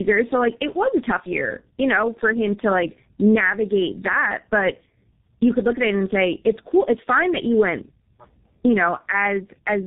Weegar. So like it was a tough year, you know, for him to like navigate that. But you could look at it and say, it's cool. It's fine that you went, you know, as, as,